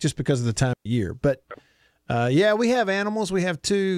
just because of the time year but uh, yeah, we have animals. We have two